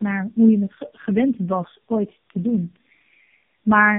naar hoe je het gewend was ooit te doen. Maar